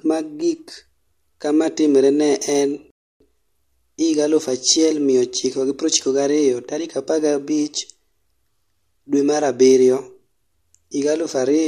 ma gik kama timre nene en 1992 tarik 15 Julai